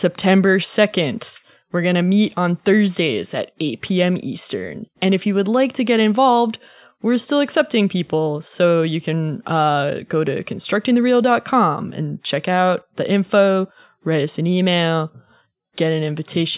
September 2nd. We're going to meet on Thursdays at 8 p.m. Eastern. And if you would like to get involved, we're still accepting people. So you can uh, go to constructingthereal.com and check out the info, write us an email, get an invitation